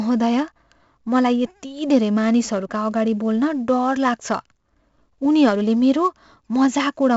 महोदया, मलाई यति धेरै मानिसहरूका अगाडि बोल्न डर लाग्छ। उनीहरूले मेरो मजाक